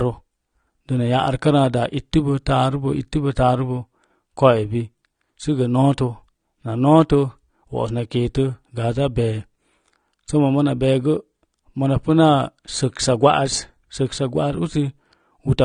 daa ittibo taarubo səna nootə wo'os na keto daa zaa bee sommo̱ mona beegə mona punaa səgsa gwa'as uti